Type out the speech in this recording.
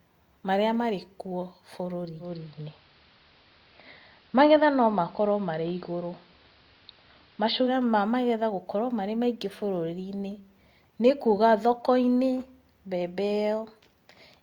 marĩa marĩkuo bũrũri-inĩ. Magetha no makorwo marĩ igũrũ. Macũngĩrĩra ma magetha gũkorwo marĩ maingĩ bũrũri-inĩ, nĩ kuga thoko-inĩ mbembe ĩyo